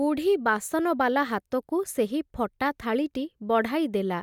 ବୁଢ଼ୀ ବାସନବାଲା ହାତକୁ ସେହି ଫଟା ଥାଳିଟି ବଢ଼ାଇ ଦେଲା ।